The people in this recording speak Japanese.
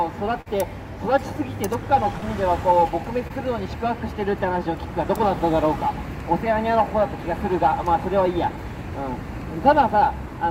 育って育ちすぎてどっかの国ではこう撲滅するのに宿泊してるって話を聞くがどこだっただろうかオセアニアの方だった気がするがまあそれはいいやうん、たださあ